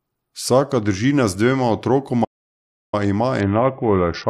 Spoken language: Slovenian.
Vsaka družina z dvema otrokoma ima enako olajšavo?